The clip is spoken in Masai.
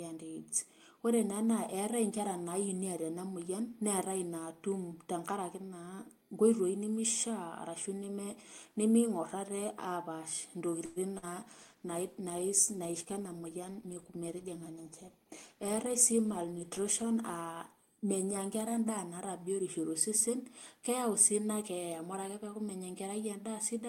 HIV/AIDS ore ena naa eetea inkera naini eeta ena moyian, neetai inaatum tenkaraki naa nkoitoi nemeishaa nemeingor ate aapash ntokitin naa naikoenamoyian metijing ninche. Eetae sii malnutrition aaa menya nkera nemeeta biotisho tosesen. Keyau sii inakeeya amu ore ake peeku menya enkerai endaa sidai